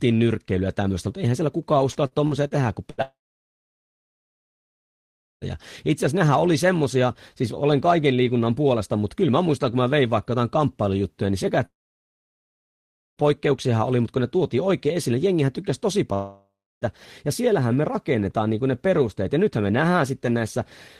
nyrkkeilyä ja tämmöistä, mutta eihän siellä kukaan uskalla tuommoisia tehdä, kun pelätään, Ja itse asiassa nehän oli semmoisia, siis olen kaiken liikunnan puolesta, mutta kyllä mä muistan, kun mä vein vaikka jotain kamppailujuttuja, niin sekä poikkeuksiahan oli, mutta kun ne tuotiin oikein esille, niin jengihän tykkäsi tosi paljon ja siellähän me rakennetaan niin ne perusteet, ja nythän me nähdään sitten näissä